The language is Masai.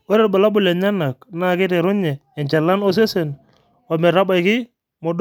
ore irbulalabul lenyenak na keiterunye enchalan osesen ometabai